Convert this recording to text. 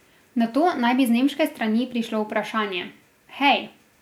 Nato naj bi z nemške strani prišlo vprašanje: 'Hej!